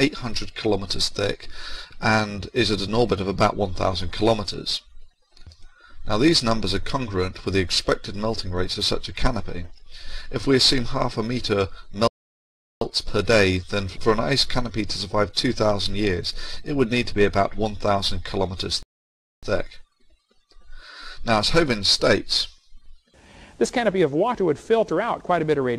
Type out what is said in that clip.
800 kilometers thick and is at an orbit of about 1,000 kilometers. Now these numbers are congruent with the expected melting rates of such a canopy. If we assume half a meter melts per day, then for an ice canopy to survive 2,000 years, it would need to be about 1,000 kilometers thick. Now as Hovin states, this canopy of water would filter out quite a bit of